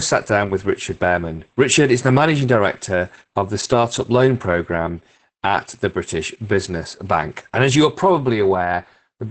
sat down with Richard Bearman. Richard is the Managing Director of the Startup Loan Programme at the British Business Bank. And as you are probably aware, the